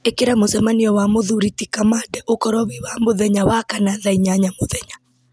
ĩkĩra mũcemanio wa mũthuri ti kamande ũkorwo wĩ wa mũthenya wa kana thaa inyanya mũthenya